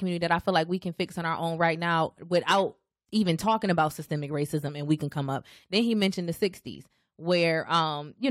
community that I feel like we can fix on our own right now without even talking about systemic racism, and we can come up. Then he mentioned the '60s, where um you